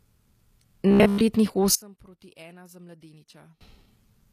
Neverjetnih osem proti ena za mladeniča!